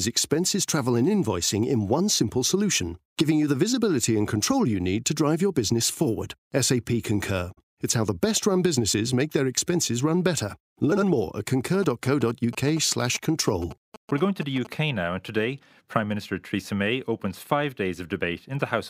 expenses, travel, and invoicing in one simple solution, giving you the visibility and control you need to drive your business forward. SAP Concur. It's how the best run businesses make their expenses run better. Learn more at concur.co.uk/slash control. We're going to the UK now, and today, Prime Minister Theresa May opens five days of debate in the House